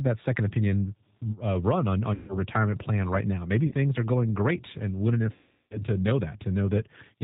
that second opinion uh, run on, on retirement plan right now. Maybe things are going great, and wouldn't it to know that? To know that you